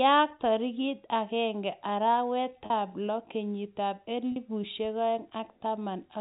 tarik akenge arawetab lo 2018.